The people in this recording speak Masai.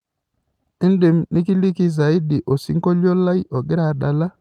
idim nikiliki ziadi osingoliolai ogira adala